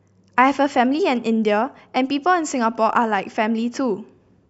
I have a family in India and people in Singapore are like family too